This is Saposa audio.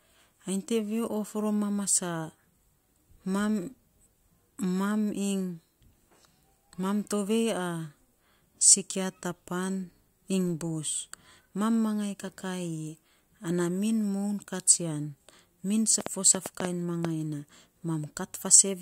ain te vio of mamam a saa? Mam, mamam iny mam tovei a sikia tan pan iny bus, mam mangai kakai ana min moun katsian, min sa saf kain mangai na mam kat fa sevee